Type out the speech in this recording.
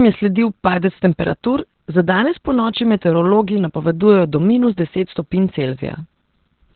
je sledil padec temperatur, za danes ponoči meteorologi napovedujejo do minus deset stopinj Celzija.